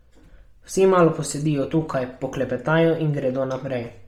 Vsi malo posedijo tukaj, poklepetajo in gredo naprej.